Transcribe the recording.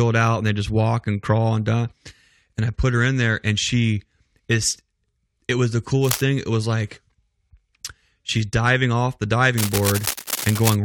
out and they just walk and crawl and done. And I put her in there and she is, it was the coolest thing. It was like she's diving off the diving board and going